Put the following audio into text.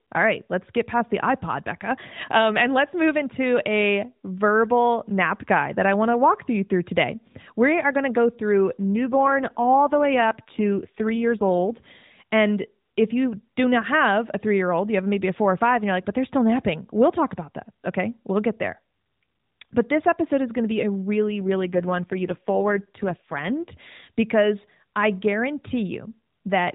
all right, let's get past the iPod, Becca, um, and let's move into a verbal nap guide that I want to walk through you through today. We are going to go through newborn all the way up to three years old, and if you do not have a three year old, you have maybe a four or five, and you're like, but they're still napping. We'll talk about that. Okay. We'll get there. But this episode is going to be a really, really good one for you to forward to a friend because I guarantee you that